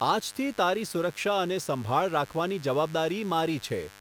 આજથી તારી સુરક્ષા અને સંભાળ રાખવાની જવાબદારી મારી છે.